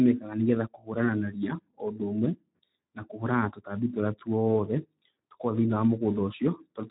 ĩtũmĩkaga nĩgetha kũhũrana na ria. O ũndũ ũmwe na kũhũrana na tũtaambi tũrĩa tũothe tũkoragwo thĩiniĩ wa mũgũnda ũcio tondũ